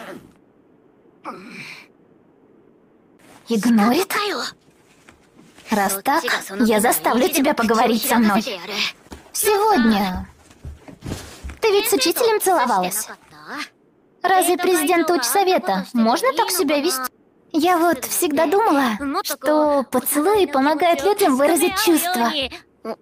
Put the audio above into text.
Игнорит? Раз так, я заставлю тебя поговорить со мной. Сегодня. Ну ты ведь с учителем целовалась? Ну Разве президент Совета можно так себя вести? Я вот всегда думала, что поцелуи помогают людям выразить чувства.